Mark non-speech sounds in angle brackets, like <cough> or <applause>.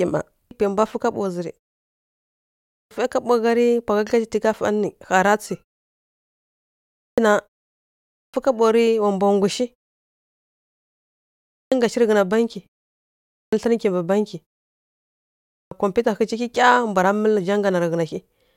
mma, pwai mbwa fǝ kaɓo zǝ rǝ, fai kaɓo gha rǝ <unintelligible> ƙha ra tsǝ. na, fǝ kaɓo rǝ wa mbwa nggu shi, janga shi rǝ ghǝna bankyi mǝlǝ thlǝn kimbǝ bankyi, tǝ compǝta ghǝzǝ kyikya mbwara mǝlǝ janga na rǝ ghǝna hyi.